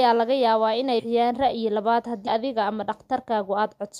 ayaa laga yaabaa inay bixiyaan ra'yi labaad haddii adiga ama dhakhtarkaagu aad